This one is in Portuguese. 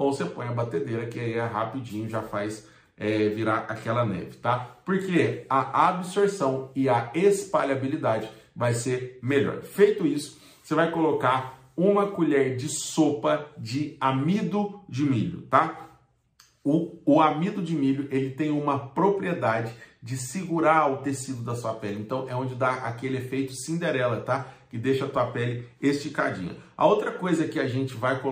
ou você põe a batedeira, que aí é rapidinho, já faz é, virar aquela neve, tá? Porque a absorção e a espalhabilidade vai ser melhor. Feito isso, você vai colocar uma colher de sopa de amido de milho, tá? O, o, amido de milho ele tem uma propriedade de segurar o tecido da sua pele. Então é onde dá aquele efeito Cinderela, tá? Que deixa a tua pele esticadinha. A outra coisa que a gente vai